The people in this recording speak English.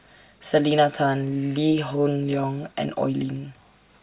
Selena Tan Lee Hoon Leong and Oi Lin